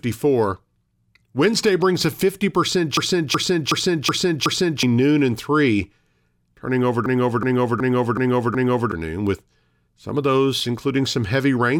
54. Wednesday brings a 50% between noon and 3, turning over to afternoon, with some of those including some heavy